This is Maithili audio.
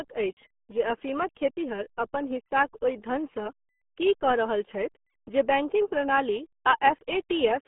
अछि जे अफीमक खेतिहर अपन हिस्साक ओहि धनसँ की कऽ रहल छथि जे बैंकिंग प्रणाली आ एफ.ए.टी.एफ.